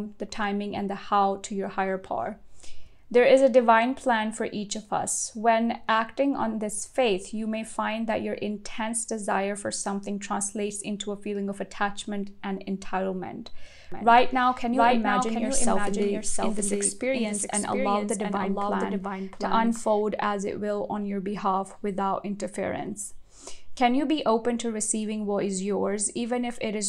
the timing and the how to your higher power. There is a divine plan for each of us. When acting on this faith, you may find that your intense desire for something translates into a feeling of attachment and entitlement. Right now, can you imagine yourself in the in this experience and allow the divine plan to unfold as it will on your behalf without interference? Can you be open to receiving what is yours, even if it is